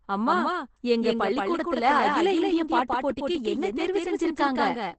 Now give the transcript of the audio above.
அம்மா, எங்க பள்ளிக்கூடத்திலே அகில இந்திய பாட்டுப் போட்டிக்கு என்னை தேர்வு செஞ்சிருக்காங்க